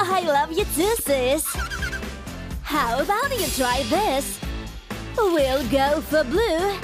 I love you too, sis! How about you try this? We'll go for blue!